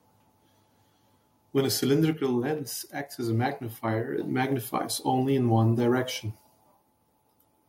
When a cylindrical lens acts as a magnifier, it magnifies only in one direction.